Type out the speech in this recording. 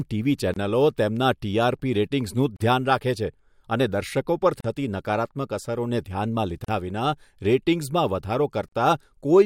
TV ચેનલો તેમના TRP. રેટિંગ્સનું જ ધ્યાન રાખે છે અને દર્શકો પર થતી નકારાત્મક અસરોને ધ્યાનમાં લીધા વિના રેટિંગ્સમાં વધારો કરતા